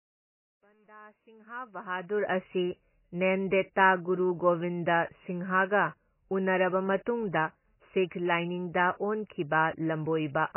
ꯕꯟꯗꯥ ꯁꯤꯡꯍ ꯕꯍꯥꯗꯨꯔ ꯑꯁꯤ ꯅꯦꯟꯗꯦꯗꯇꯥ ꯒꯨꯔꯨ ꯒꯣꯕꯤꯟꯗ ꯁꯤꯡꯍꯒ ꯎꯅꯔꯕ ꯃꯇꯨꯡꯗ ꯁꯤꯈ ꯂꯥꯏꯅꯤꯡꯗ ꯑꯣꯟꯈꯤꯕ ꯂꯝꯕꯣꯏꯕ